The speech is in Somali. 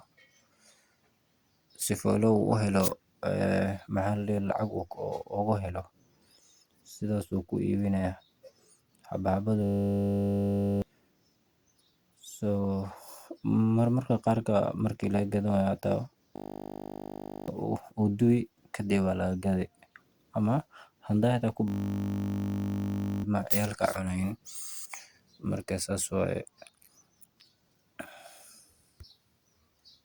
ooga helo saas ayuu u iibini marmarka qaar marki laga gadan wuu dubi ama ciyaalka ayaa cuni.